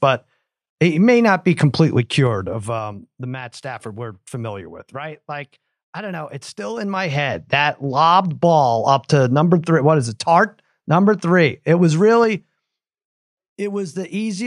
But he may not be completely cured of um, the Matt Stafford we're familiar with, right? Like, I don't know. It's still in my head that lobbed ball up to number three. What is it? Tartt? Number three. It was really it was the easiest